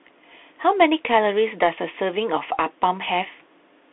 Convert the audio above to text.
How Many Calories Does A Serving of Appam Have